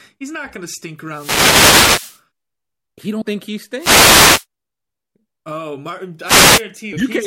He's not gonna stink around those people. He don't think he stink. Oh, Martin! I guarantee you, you can't